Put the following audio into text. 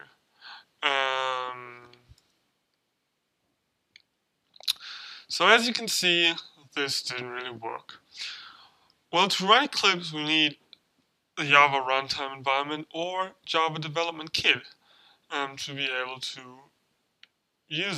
Um, so as you can see, this didn't really work. Well, to write Eclipse, we need the Java runtime environment or Java development kit um, to be able to use